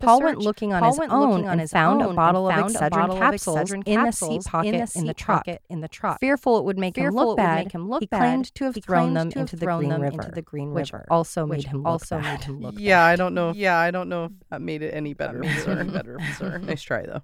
the search, Paul went looking on his own and found a bottle of Excedrin capsules in a seat pocket in the truck. Fearful it would make him look bad, he claimed to have thrown them into the Green River which also made him look bad. Yeah, I don't know if that made it any better for